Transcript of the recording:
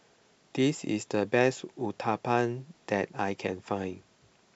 this is the best Uthapam that I can find